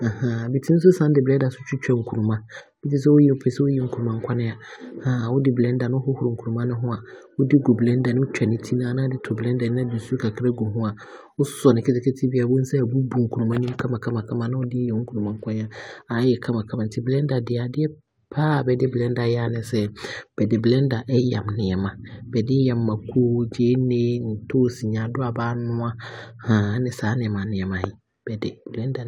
Bɛtumi nso san de blender twitwa Nkruma, bi te sɛ wopɛsɛ wo yɛ nkruma nkwane a, wode blender ne, wohohoro nkruma he ho a, wode gu blender he mu a, wotwa ne ti no a, na wode aato blender he mu na wode nsuo kakra gu ho a, wo sɔ no ketekete bi a, wobɛhu sɛ aabubu nkruma no mu kamakama na wode ɛɛyɛ wo nkruma nkwane a na aayɛ kama kama. Nti blender deɛ, adeɛ paa a bɛde blender yɛ aa ne sɛ bɛde blender yam nneɛma. Bɛde yam mako, gyeene, ntoosi, nyaadoa a baabia ɛne saa nneɛma nneɛma he, bɛde blender